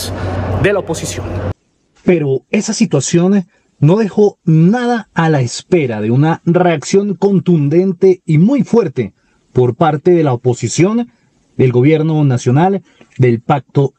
de la oposición. Pero esa situación no dejó nada a la espera de una reacción contundente y muy fuerte por parte de la oposición del gobierno nacional del pacto